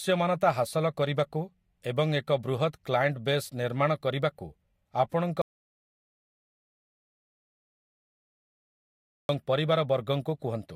ଦୃଶ୍ୟମାନତା ହାସଲ କରିବାକୁ ଏବଂ ଏକ ବୃହତ କ୍ଲାଏଣ୍ଟ୍ ବେସ୍ ନିର୍ମାଣ କରିବାକୁ ଆପଣଙ୍କ ଏବଂ ପରିବାରବର୍ଗଙ୍କୁ କୁହନ୍ତୁ ।